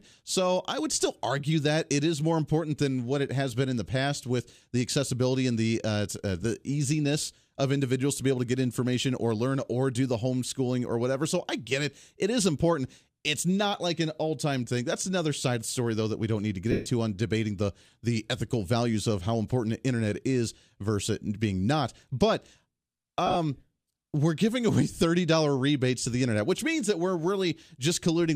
So I would still argue that it is more important than what it has been in the past with the accessibility and the uh, uh, the easiness of individuals to be able to get information or learn or do the homeschooling or whatever. So I get it. It is important. It's not like an all-time thing. That's another side story though that we don't need to get into on debating the the ethical values of how important the internet is versus being not. But um we're giving away $30 rebates to the internet, which means that we're really just colluding